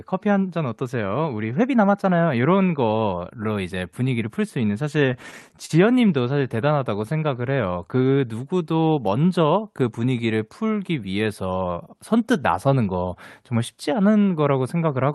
커피 한 잔 어떠세요? 우리 회비 남았잖아요. 이런 거로 이제 분위기를 풀 수 있는, 사실, 지연 님도 사실 대단하다고 생각을 해요. 그 누구도 먼저 그 분위기를 풀기 위해서 선뜻 나서는 거 정말 쉽지 않은 거라고 생각을